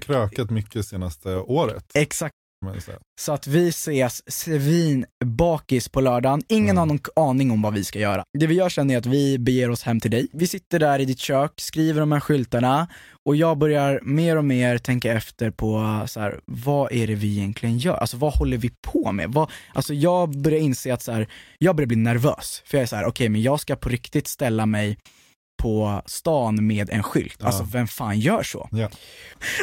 krökat mycket senaste året. Exakt så. Så att vi ses svin bakis på lördagen. Ingen mm. har någon aning om vad vi ska göra. Det vi gör sen är att vi beger oss hem till dig. Vi sitter där i ditt kök, skriver de här skyltarna och jag börjar mer och mer tänka efter på så här, vad är det vi egentligen gör? Alltså vad håller vi på med? Vad, alltså jag börjar inse att så här, jag börjar bli nervös. För jag är så här, okej okay, men jag ska på riktigt ställa mig på stan med en skylt. Ja. Alltså vem fan gör så? Ja.